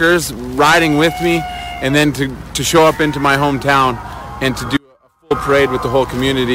workers riding with me, and then to, to show up into my hometown and to do parade with the whole community